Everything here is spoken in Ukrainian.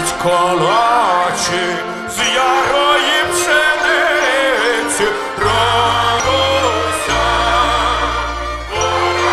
колочі з ярої пшениці радуйся,